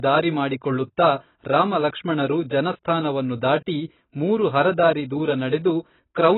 ದಾರಿ ಮಾಡಿಕೊಳ್ಳುತ್ತಾ ರಾಮಲಕ್ಷ್ಮಣರು ಜನಸ್ಥಾನವನ್ನು ದಾಟಿ ಮೂರು ಹರದಾರಿ ದೂರ ನಡೆದು